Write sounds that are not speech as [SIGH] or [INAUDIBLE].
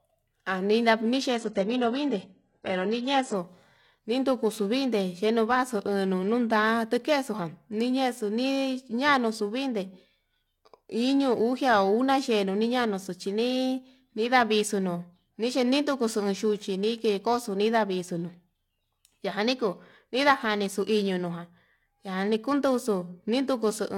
anida nii xhechu tuniduu ndinde pero niñexu vinduku xuu vinde xhe'e nuvaxuu iin nu nunun ta'a kexuu uu nuu nunda'a tukexu niñexu ni'i, ñanuxu vinde [HESITATION] inio uxia uxia xhee uniniyano xuxhinii nindavixunu ndiku ndevixhu nixinixu kuxhuu vixhu uchini ke koxo nidavixno yajaniko nindatanixo nikoñonojan yani nikuu xo'o, nindukuxo